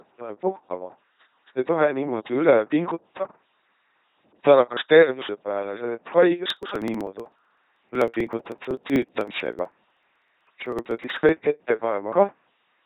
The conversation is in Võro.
võtma ja puhkama. Sa ei toheq niimuudu üle pingutaq. Taa nakkas tervüse pääle. Sa jäät haigõs, ku sa niimuudu üle pingutat seo tüütämisegaq. Seoga piät iks ka- ette kaema kah,